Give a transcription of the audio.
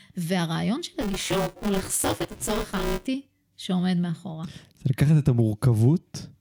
והרעיון של הגישור הוא לחשוף את הצורך האמיתי שעומד מאחורה. זה לקחת את המורכבות